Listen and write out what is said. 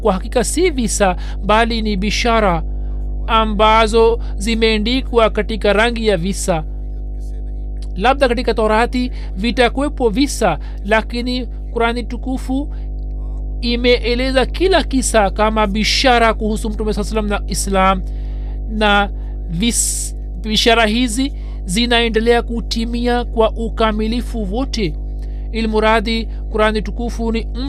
kwa hakika si visa bali ni bishara ambazo zimeendikwa katika rangi ya visa labda katika torati vitakwepo visa lakini kurani tukufu imeeleza kila kisa kama bishara kuhusu mtume saa salam na islam na vis, bishara hizi zinaendelea kutimia kwa ukamilifu wote ilmuradi kurani tukufu ni